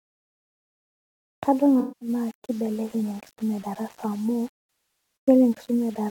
kadol enaa kibelekeny enkisuma edarasa amu, iyiolo enkisuma